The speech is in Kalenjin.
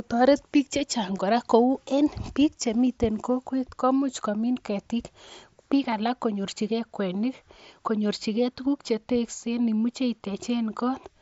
kikotoret biik chechang kora kou en biik chemiten kokwet komuch komin ketiik biik alak konyorchigee kwenik konyorchigee tuguk cheteksen imuche itechen kot